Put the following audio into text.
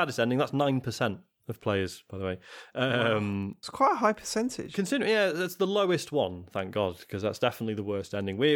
saddest ending. That's nine percent of players, by the way. Um, wow. It's quite a high percentage. Considering, yeah, that's the lowest one. Thank God, because that's definitely the worst ending. We're